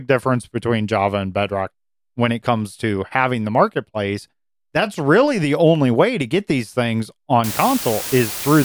difference between Java and Bedrock when it comes to having the marketplace. That's really the only way to get these things on console is through